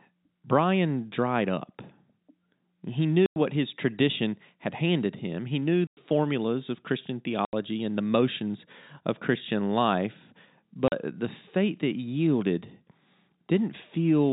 Brian dried up. He knew what his tradition had handed him. He knew formulas of Christian theology and the motions of Christian life, but the fate that yielded didn't feel